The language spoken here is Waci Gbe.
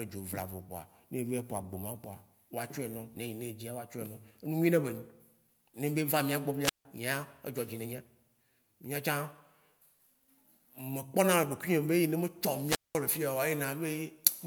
dzio vlavo kpoa, ne eva yí ƒo agboma kpoa woa tsɔɛ na wò, nene yi ne eɖzia woa tɔɛ na wo. Enu nyuiɖe be nyi. Ne be eva miagbɔ fia nyeyay e dzɔdzi ne nyea. Mia tsã, me kpɔna le dokuinyĩ me be eyi ne me tsɔ miagbɔ le fiyea ena be,